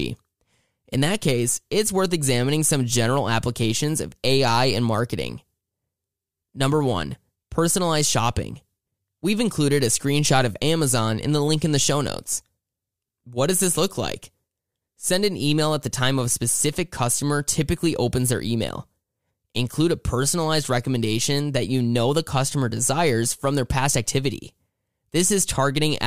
In that case, it's worth examining some general applications of AI in marketing. Number one, personalized shopping. We've included a screenshot of Amazon in the link in the show notes. What does this look like? Send an email at the time of a specific customer typically opens their email. Include a personalized recommendation that you know the customer desires from their past activity. This is targeting at